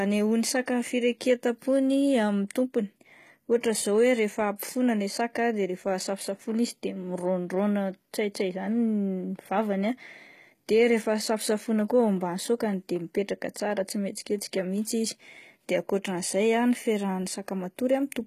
anehoan'ny saka ny fireketapony amin'ny tompony, ohatra zao hoe rehefa ampofoana ilay saka de rehefa safosafoina izy de miraondraona tsy hay tsy hay zany ny vavany ah, de rehefa safosafoina ihany koa ao ambany saokany de mipetraka tsara tsy mihetsiketsika mihintsy izy, de akoatran'izay ah ny fiarahan'ny saka matory amin'ny